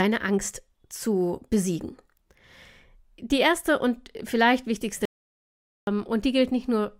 deine Angst zu besiegen. Die erste und vielleicht wichtigste ähm, und die gilt nicht nur,